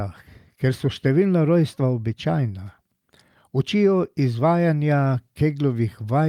kjer so številna rojstva običajna, učijo izvajanja keglovih vaj